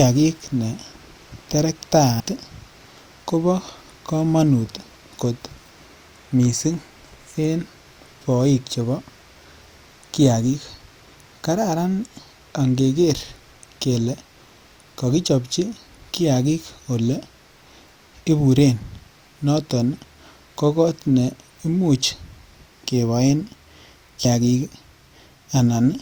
kiagik ne terekataat kobo komonut kot missing en boik chebo kiagik kararan angeger kele kokichoji kiagik ole iburen noton ko kot ne imuch keboen kiagik ii anan